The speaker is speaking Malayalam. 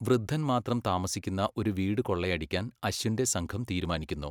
വൃദ്ധൻ മാത്രം താമസിക്കുന്ന ഒരു വീട് കൊള്ളയടിക്കാൻ അശ്വിന്റെ സംഘം തീരുമാനിക്കുന്നു.